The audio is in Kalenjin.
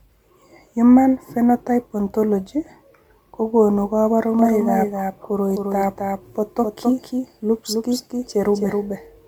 Human Phenotype Ontology kokonu kabarunoikab koriotoab Potocki Lupski cherube.